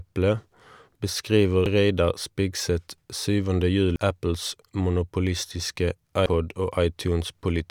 eple» beskriver Reidar Spigseth 7. juli Apples monopolistiske iPod- og iTunes-politikk.